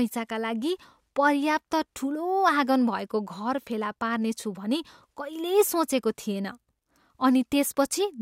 बगैँचाका लागि पर्याप्त ठुलो आँगन भएको घर फेला पार्नेछु भनी कहिल्यै सोचेको थिएन , अनि त्यसपछि